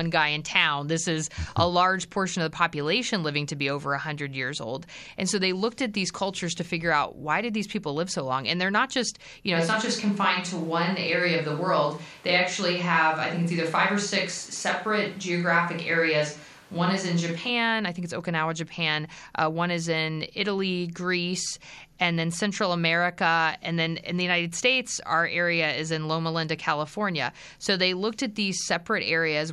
guy in town. This is a large portion of the population living to be over 100 years old. And so they looked at these cultures to figure out why did these people live so long? And they're not just, you know, it's not just confined to one area of the world they actually have, I think it's either five or six separate geographic areas one is in Japan, I think it's Okinawa, Japan. Uh, one is in Italy, Greece, and then Central America. And then in the United States, our area is in Loma Linda, California. So they looked at these separate areas